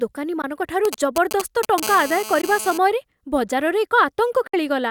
ଦୋକାନୀମାନଙ୍କ ଠାରୁ ଜବରଦସ୍ତ ଟଙ୍କା ଆଦାୟ କରିବା ସମୟରେ ବଜାରରେ ଏକ ଆତଙ୍କ ଖେଳିଗଲା।